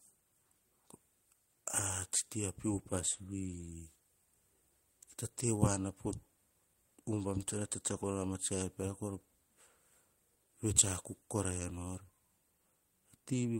a tsi ti pi upas vei, kita te voanapo ubam tea tsa tsetsia kora ma tsi ar piar kor vets akuk kore nor. Tivi